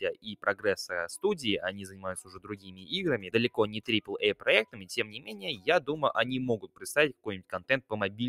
и прогресса студии, они занимаются уже другими играми, далеко не AAA проектами, тем не менее, я думаю, они могут представить какой-нибудь контент по мобильной